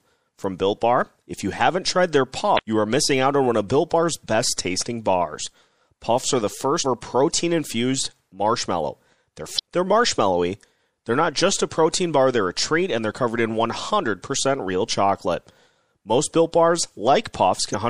from Built Bar, if you haven't tried their puffs, you are missing out on one of Built Bar's best tasting bars. Puffs are the first ever protein infused marshmallow. They're they're marshmallowy, they're not just a protein bar, they're a treat, and they're covered in 100% real chocolate. Most built bars, like puffs,